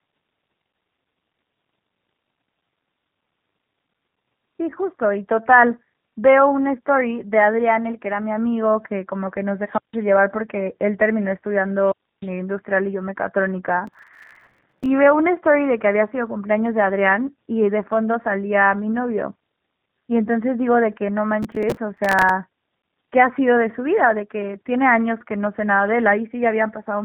Sí, justo, y total, veo una story de Adrián, el que era mi amigo, que como que nos llevar porque él terminó estudiando industrial y yo mecatrónica, y veo una story de que había sido cumpleaños de Adrián y de fondo salía mi novio. Y entonces digo de que no manches, o sea, ¿qué ha sido de su vida? De que tiene años que no sé nada de él, ahí sí ya habían pasado un